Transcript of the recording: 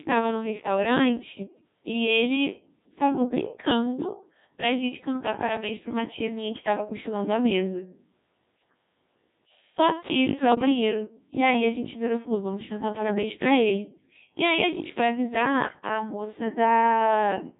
estava num restaurante e ele falou brincando pra gente cantar parabéns pra uma tia minha que tava cochilando à mesa. Só que ele foi ao banheiro. E aí a gente virou e falou: vamos cantar parabéns pra ele. E aí a gente foi avisar a moça da